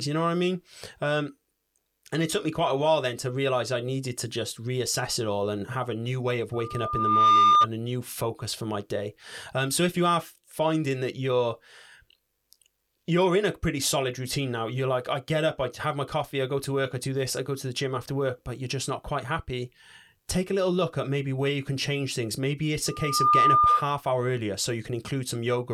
You know what I mean? Um, and it took me quite a while then to realize I needed to just reassess it all and have a new way of waking up in the morning and a new focus for my day. Um, so if you are finding that you're you're in a pretty solid routine now. You're like, I get up, I have my coffee, I go to work, I do this, I go to the gym after work, but you're just not quite happy take a little look at maybe where you can change things. Maybe it's a case of getting up half hour earlier so you can include some yoga